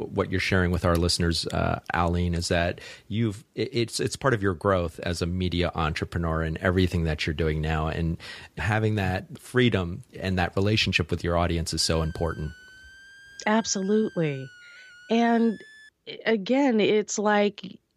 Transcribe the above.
what you're sharing with our listeners, uh, Aline, is that you've it's it's part of your growth as a media entrepreneur and everything that you're doing now, and having that freedom and that relationship with your audience is so important. Absolutely. And again, it's like